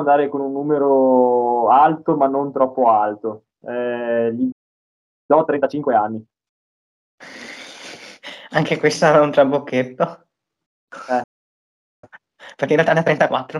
ad andare con un numero alto, ma non troppo alto. Eh, gli do 35 anni. Anche questa era un trabocchetto. Eh. Perché in realtà ne ha 34.